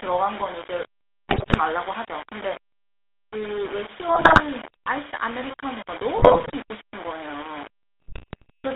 들어간 건 이제 먹지 말라고 하죠. 근데 그, 왜 시원한 아이스 아메리카노가 너무 먹고 싶은 거예요. 그래서